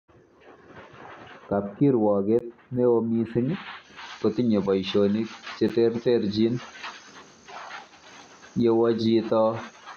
Kapkirwoget ne oo missing' ko tinye poishonik che terterchin. Ye wa chito